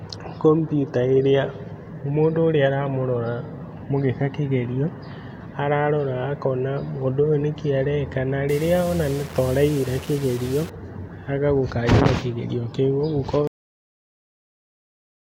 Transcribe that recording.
komyuta ĩrĩa mũndũ ũrĩa aramũrora mũgĩka kĩgerio ararora akona mũndũ ũyũ nĩkĩ areka na rĩrĩa ona toraiyĩra kĩgerio agagũkanjĩra kĩgerio kĩu ũguo niciteithĩtie